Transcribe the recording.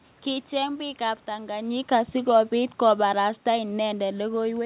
Kicheng bik ab ptanganyinik sikobit kobarasta inendet logoiywek.